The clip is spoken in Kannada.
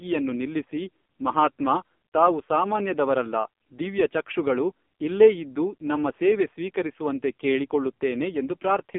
ಯೋಗಿಯನ್ನು ನಿಲ್ಲಿಸಿ, ಮಾಹಾತ್ಮಾ, ತಾವು ಸಾಮಾನ್ಯದವರಲ್ಲ, ದಿವ್ಯಚಕ್ಷುಗಳು, ಇಲ್ಲೇ ಇದ್ದು ನಮ್ಮ ಸೇವೆ ಸ್ವೀಕರಿಸುವಂತೆ ಕೇಳಿ ಕೊಳ್ಳುತ್ತೇನೆ ಎಂದು